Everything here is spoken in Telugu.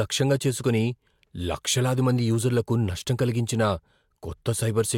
లక్ష్యంగా చేసుకుని, లక్షలాది మంది యూజర్లకు నష్టం కలిగించిన కొత్త సైబర్